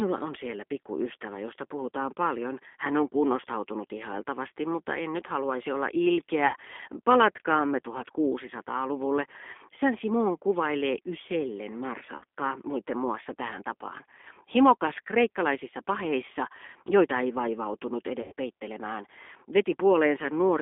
Minulla on siellä pikku ystävä, josta puhutaan paljon. Hän on kunnostautunut ihailtavasti, mutta en nyt haluaisi olla ilkeä. Palatkaamme 1600-luvulle. San Simon kuvailee Ysellen marsalkkaa muiden muassa tähän tapaan. Himokas kreikkalaisissa paheissa, joita ei vaivautunut edes peittelemään, veti puoleensa nuoria